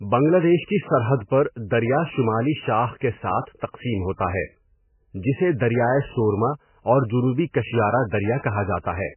بنگلہ دیش کی سرحد پر، دریا شمالی شاخ کے ساتھ تقسیم ہوتا ہے جسے دریائے سورما اور جنوبی کشیارا دریا کہا جاتا ہے۔